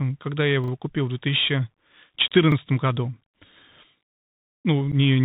когда я его купил в 2014 году, ну, не,